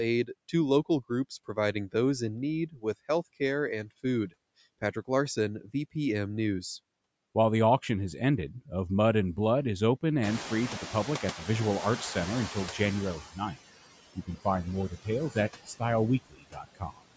Aid, two local groups providing those in need with health care and food. Patrick Larson, VPM News. While the auction has ended, Of Mud and Blood is open and free to the public at the Visual Arts Center until January 9th. You can find more details at styleweekly.com.